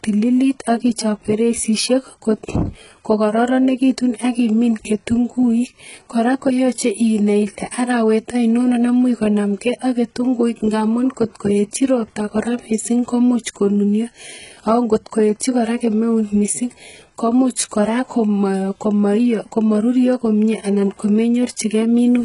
kotililit ak ichop beresisiek kokororonekitun ak imin ketunguik kora koyoche inai ile arawet oinon nemuch konamgee ak ketunguik amun kot koetyi ropta kora missing komuch konunyo ako ngot koetyi kemeut kora missing komuch kora komoi komoruryo komie anan komenyorchigee minutik